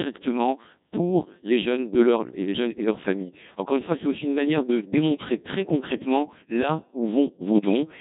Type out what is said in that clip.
directement pour les jeunes de leur, et les jeunes et leurs familles. Encore une fois, c'est aussi une manière de démontrer très concrètement là où vont vos dons.